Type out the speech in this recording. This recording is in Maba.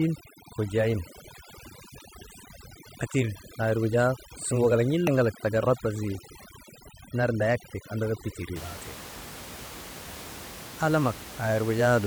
wa djayin, atir aa irgu jaa suŋok kalak n̰iliŋalak tika raba zii, nar ndayak tik andaka bitir a tir alamak aa ir gu jaa